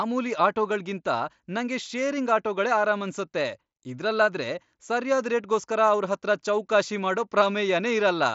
ಮಾಮೂಲಿ ಆಟೋಗಳ್ಗಿಂತ, ನಂಗೆ ಶೇರಿಂಗ್ ಆಟೋಗಳೇ ಆರಾಮನ್ಸತ್ತೆ, ಇದ್ರಲ್ಲಾದ್ರೆ ಸರ್ಯಾದ್ ರೇಟ್ಗೋಸ್ಕರ ಅವ್ರ್ ಹತ್ರ ಚೌಕಾಶಿ ಮಾಡೋ ಪ್ರಮೇಯನೇ ಇರಲ್ಲ.